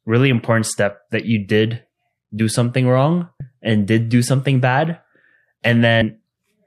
really important step that you did do something wrong and did do something bad and then